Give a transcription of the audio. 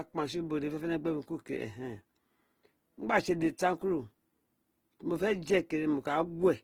kpan nr ubo dede fenefene teri gbe mr ukuro ke ọ̄ē̱ ẹ́ẹ́ mo gbe tsl ēē dede tan kuro ira ute mi fe de ke mo ka re gba gu we